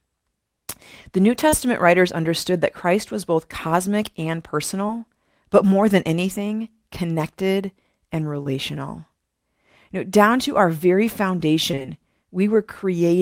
The New Testament writers understood that Christ was both cosmic and personal, but more than anything, connected and relational. You know, down to our very foundation, we were created